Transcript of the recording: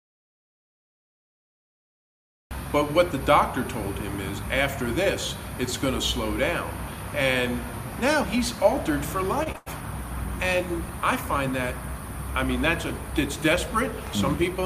But what the doctor told him is after this, it's going to slow down. And now he's altered for life. And I find that, I mean, that's a, it's desperate. Some mm-hmm. people